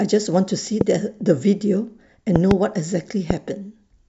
just want to see that the video and know what exactly happened